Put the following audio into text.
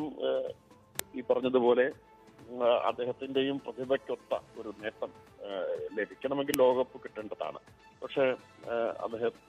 ഈ പറഞ്ഞതുപോലെ അദ്ദേഹത്തിന്റെയും പ്രതിഭയ്ക്കൊത്ത ഒരു നേട്ടം ലഭിക്കണമെങ്കിൽ ലോകകപ്പ് കിട്ടേണ്ടതാണ് പക്ഷെ അദ്ദേഹത്തിനെയും